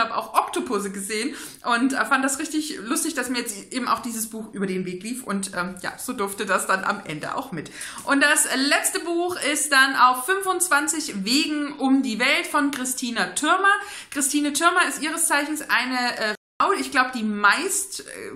auch Oktopusse gesehen und äh, fand das richtig lustig, dass mir jetzt eben auch dieses Buch über den Weg lief. Und ähm, ja, so durfte das dann am Ende auch mit. Und das letzte Buch ist dann auf 25 Wegen um die Welt von Christina Türmer. Christine Türmer ist ihres Zeichens eine äh, Frau, ich glaube, die meist äh,